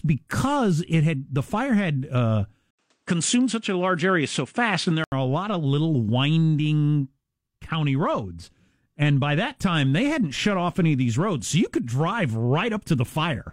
because it had the fire had uh, consumed such a large area so fast, and there are a lot of little winding county roads. And by that time, they hadn't shut off any of these roads, so you could drive right up to the fire